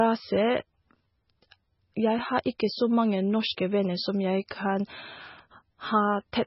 rase, jeg har ikke så mange norske venner som jeg kan ha ha tett